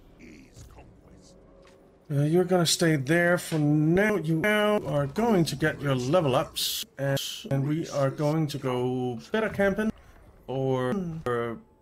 Uh, you're going to stay there for now. You are going to get your level ups. And we are going to go better camping or